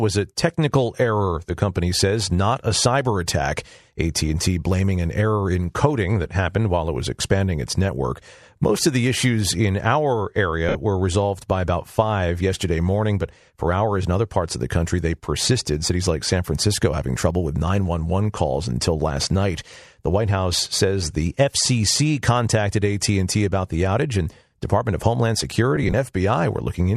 was a technical error, the company says, not a cyber attack. AT&T blaming an error in coding that happened while it was expanding its network. Most of the issues in our area were resolved by about 5 yesterday morning, but for hours in other parts of the country they persisted. Cities like San Francisco having trouble with 911 calls until last night. The White House says the FCC contacted AT&T about the outage and Department of Homeland Security and FBI were looking